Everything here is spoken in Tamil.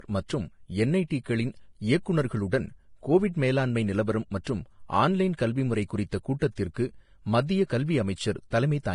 மற்றும் என்ஐடிகளின் இயக்குநர்களுடன் கோவிட் மேலாண்மை நிலவரம் மற்றும் ஆன்லைன் கல்வி முறை குறித்த கூட்டத்திற்கு மத்திய கல்வி அமைச்சர் தலைமை